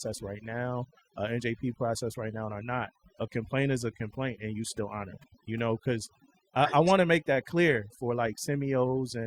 right now, uh, NJP process right now, or not. A complaint is a complaint, and you still honor it. You know, because I, I want to make that clear for like CMEOs and